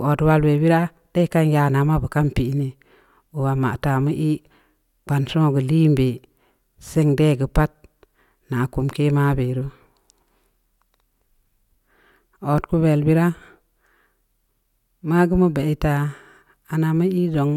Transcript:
odwal be beu raa, dai kan yana, ma bu kan pii nii, oowaa ma taa, mu yii, kpan sii wogu liin beh, seng de geu pat, na kumke mabe ruu, odkul beuraa, ma geu mu bai taa, ana mu yi zong